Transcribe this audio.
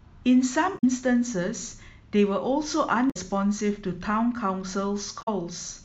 in some instances they were also unresponsive to Town Council's calls